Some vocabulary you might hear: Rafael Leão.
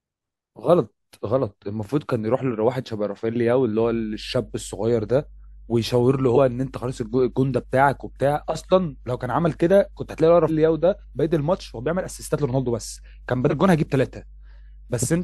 غلط غلط المفروض كان يروح لواحد شبه رافائيل لياو اللي هو الشاب الصغير ده ويشاور له هو ان انت خلاص الجو- الجون ده بتاعك وبتاع اصلا لو كان عمل كده كنت هتلاقي الواد لياو ده بادئ الماتش هو بيعمل اسيستات لرونالدو بس كان بدل الجون هجيب ثلاثه بس انت